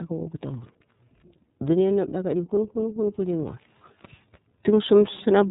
ɗaku akwah kuta nburu. Duniyani nah ɗaku hun- hun kuliniwa toh sunah